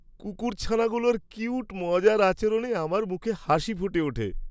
কুকুরছানাগুলোর cute মজার আচরণে আমার মুখে হাসি ফুটে ওঠে।